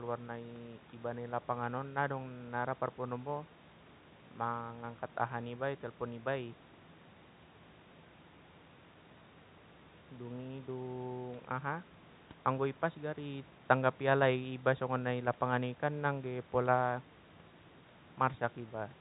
keluarnai iba nai lapangan non na dong na ra por manombo magangkat aha ni i bai telepon ni bai, dungi dung aha anggo i pas gari i tanggapi alai songon nai lapangan i kan nangge pola marsak iba.